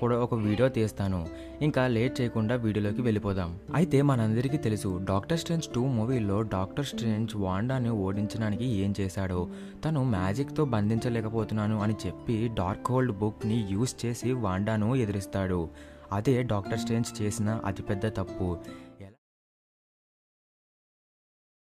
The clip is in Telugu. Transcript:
కూడా ఒక వీడియో తీస్తాను ఇంకా లేట్ చేయకుండా వీడియోలోకి వెళ్ళిపోదాం అయితే మనందరికీ తెలుసు డాక్టర్ స్ట్రెంజ్ టూ మూవీలో డాక్టర్ స్ట్రెంజ్ వాండాని ఓడించడానికి ఏం చేశాడో తను మ్యాజిక్తో బంధించలేకపోతున్నాను అని చెప్పి డార్క్ హోల్డ్ బుక్ని యూస్ చేసి వాండాను ఎదిరిస్తాడు అదే డాక్టర్ స్ట్రేంజ్ చేసిన అతిపెద్ద తప్పు ఎలా అంటే మూవీలో ఆల్రెడీ దాని గురించి